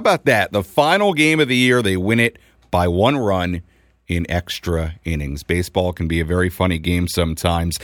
about that? The final game of the year, they win it by one run in extra innings. Baseball can be a very funny game sometimes.